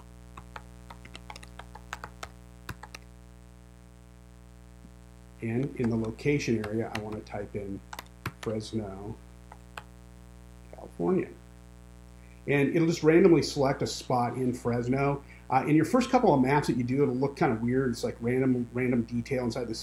And in the location area, I want to type in Fresno, California. And it'll just randomly select a spot in Fresno. Uh, in your first couple of maps that you do, it'll look kind of weird. It's like random, random detail inside the